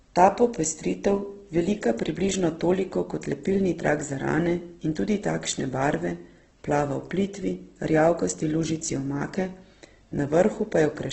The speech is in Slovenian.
Ta popestritev, velika približno toliko kot lepilni trak za rane in tudi takšne barve, plava v plitvi, rjavkasti lužici omake, na vrhu pa je